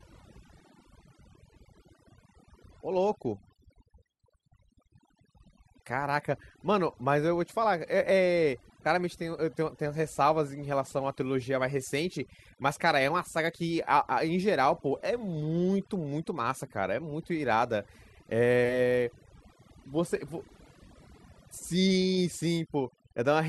Ô, louco. Caraca, mano, mas eu vou te falar, é, é, claramente tem, eu tenho, tenho as ressalvas em relação à trilogia mais recente, mas, cara, é uma saga que, a- a- em geral, pô, é muito, muito massa, cara, é muito irada. É, você, vo- sim, sim, pô, é dar uma